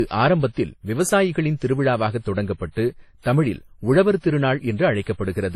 ஆரம்பத்தில் விவசாயிகளின் திருவிழாவாக தொடங்கப்பட்டு தமிழில் உழவர் திருநாள் என்று அழைக்கப்படுகிறது.